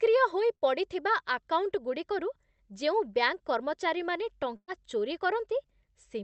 ହୋଇ ପଡ଼ିଥିବା ଆକାଉଣ୍ଟଗୁଡ଼ିକରୁ ଯେଉଁ ବ୍ୟାଙ୍କ କର୍ମଚାରୀମାନେ ଟଙ୍କା ଚୋରି କରନ୍ତି,